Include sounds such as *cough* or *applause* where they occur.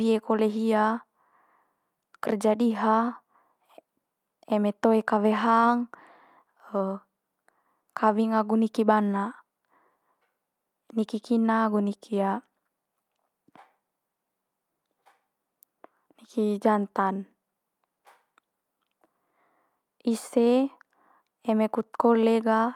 wie kole hia kerja diha e- eme toe kawe hang *hesitation* kawing agu niki bana, niki kina agu niki niki jantan. Ise eme kut kole gah